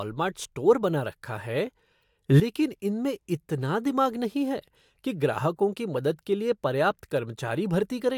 Walmart store बना रखा है लेकिन इनमें इतना दिमाग नहीं है कि ग्राहकों की मदद के लिए पर्याप्त कर्मचारी भर्ती करें।